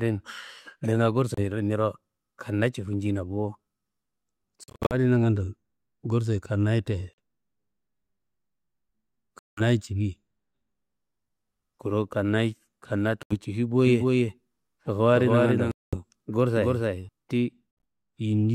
duna gursiyedo kanna cifu njina bo. Sobowo adi nangando, gusuyi kannaye te kannaye cifi, kuru kanna tuwu cifiboye. Sofowu adi nangando, gursayi ti indiye